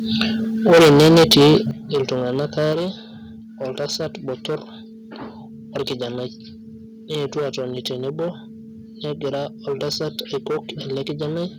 Ore ene netii iltunganak aare oltasat botor orkijanai neetuo atoni tenebo negira oltasat aikok ele kijanai